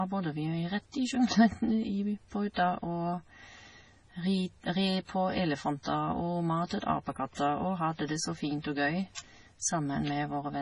bodde vi rett i jungelen i by på hytta, og rid red på elefanter og matet apekatter og hadde det så fint og gøy sammen med våre